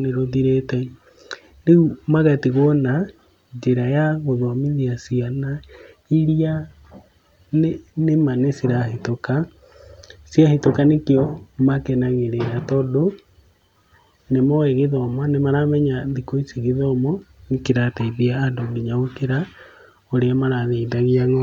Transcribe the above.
nĩ rũthirĩte, rĩu magatigwo na njĩra ya gũthomithia ciana iria nĩma nĩ marahĩtũka, cia hĩtũka nĩkio makenagĩrĩra tondũ nĩ moĩ gĩthomo nĩ maramenya thikũ ici gĩthomo nĩkĩrateithia andũ nginya gũkĩra ũrĩa mararĩithagia